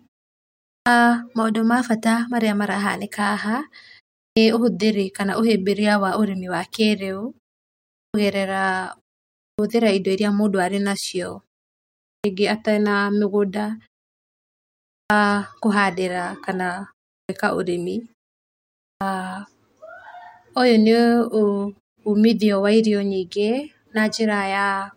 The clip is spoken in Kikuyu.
Aah Maũndũ ma bata marĩa marahanĩka haha ũhũthĩri kana ũhĩmbĩrĩa wa ũrĩmi wa kĩrĩũ, kũgerera kũhũthĩra ĩndo ĩrĩa mũndũ arĩ nacio, ningĩ atĩrĩ na mĩgũnda wa kũhandĩra kana gũĩka ũrĩmi[aah]. Ũyũ nĩ ũmithio wa irio nyĩngĩ na njĩra ya